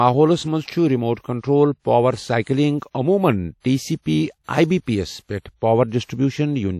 ماحولَس منٛز چھُ ریموٹ کنٹرول پاور سائیکلنگ عموٗمَن T C P I B P یَس پٮ۪ٹھ پاور ڈسٹری بیوشن یونٹہِ